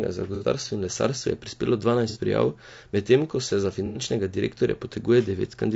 za gozdarstvo in lesarstvo, je prispelo dvanajst prijav, medtem ko se za finančnega direktorja poteguje devet